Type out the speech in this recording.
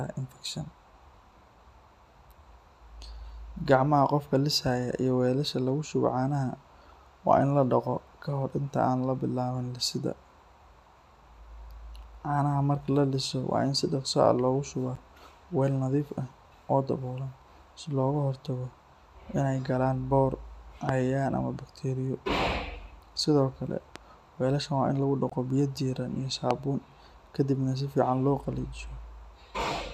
infekshan. Gacmaha qofka lisaya, iyo weelasha lagu shubo caanaha waa in la dhaqo ka hor inta aan la bilaabin lisidda. Caanaha marka la liso waa in si dhaqso ah loogu shubaa weel nadiif ah oo daboolan si looga hortago in ay galaan boor, cayayaan ama bakteeriyo. Sidoo kale, weelasha waa in lagu dhaqo biyo diirran iyo saabuun kadibna si fiican loo qalajiyo.